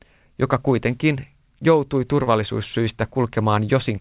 joka kuitenkin joutui turvallisuussyistä kulkemaan Josin